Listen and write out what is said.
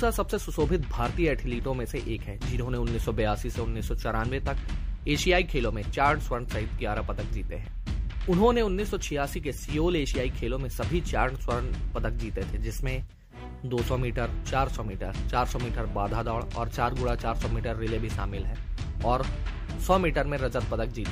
सबसे सुशोभित भारतीय एथलीटों में से एक है जिन्होंने उन्नीस से उन्नीस तक एशियाई खेलों में चार स्वर्ण सहित ग्यारह पदक जीते हैं उन्होंने उन्नीस के सियोल एशियाई खेलों में सभी चार स्वर्ण पदक जीते थे जिसमें 200 मीटर 400 मीटर 400 मीटर बाधा दौड़ और चार गुड़ा चार मीटर रिले भी शामिल है और 100 मीटर में रजत पदक जीता